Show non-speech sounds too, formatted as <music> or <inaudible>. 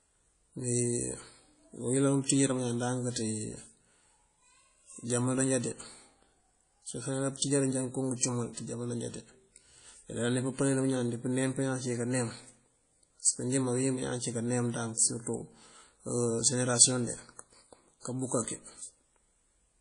<hesitation> uyëlan pëţíijaren bañaan ndáak ţí <hesitation> jamano njá dí. Cosan ayëlan pëţíijarin njá ngëko ngëcumal ţí jomano njá dí. Nanyëlani pënani bañaan ţí pëneem pí bañaan cí kaneem pasëk njí manwín bañaan cí kaneem ndáak sirëtú senerasiyon dí. Kabúka kí,